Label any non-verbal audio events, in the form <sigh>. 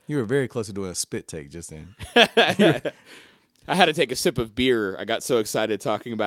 You were very close to doing a spit take just then. <laughs> <laughs> I had to take a sip of beer. I got so excited talking about